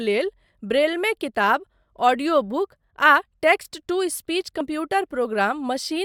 लेल, ब्रेलमे किताब, ऑडियो बुक, आ text to speech computer program, machine